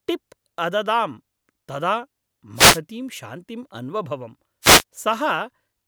tip अददां, तदा महतीं शान्तिम् अन्वभवं, सः